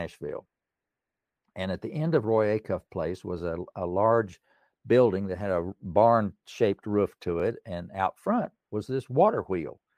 Nashville. And at the end of Roy Acuff Place was a, a large building that had a barn shaped roof to it. And out front was this water wheel.